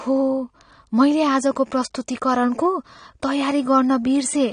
ओहो! मैले आजको प्रस्तुतीकरणको तयारी गर्न बिर्सेँ।